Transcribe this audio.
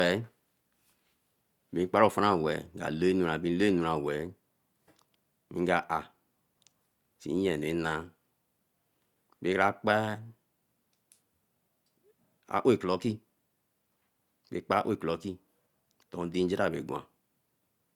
weeh, been kparofan ra weeh nga arh si fian anu ra nah. Ba kra kpen aowe dooki, ton dey nja ra abera gwan,